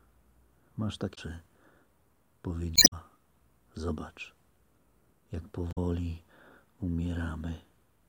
Masz takie oczy, powiedziała. Zobacz, jak powoli umieramy.